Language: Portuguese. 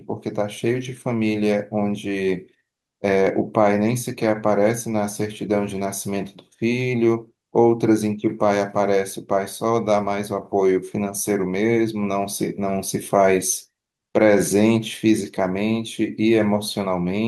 porque está cheio de família onde é, o pai nem sequer aparece na certidão de nascimento do filho, outras em que o pai aparece, o pai só dá mais o apoio financeiro mesmo, não se, não se faz presente fisicamente e emocionalmente,